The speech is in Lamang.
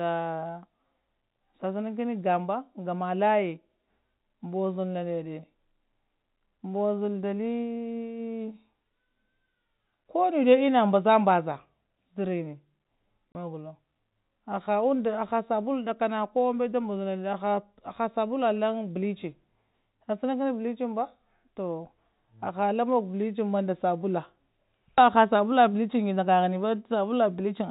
shasanaki gama ba gama layye mbozolo nda nade mbozal nda li konu da inna mbazambaza zirin mbozolo haha sabulu dakana koh nuwe da mbozol haha haha sabulu inna lang bleaching shasha nakin bleaching ba toh, haha alla mogowo bleaching ma nda sabulu haha sabulu bleaching kagi ndaka hani ba sabulu bleaching